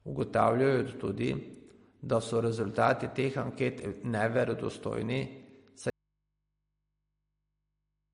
Ugotavljajo tudi, da so rezultati teh anket neverodostojni, saj